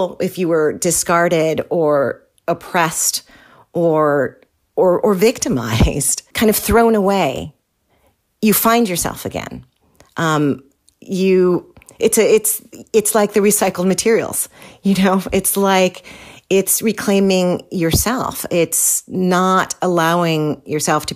if you were discarded or oppressed or or, or victimized, kind of thrown away, you find yourself again. Um, you it's a, it's it's like the recycled materials you know it's like it's reclaiming yourself. It's not allowing yourself to